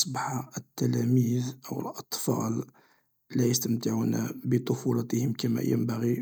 أصبح التلاميذ أو الأطفال لا يستمتعون بطفولتهم كما ينبغي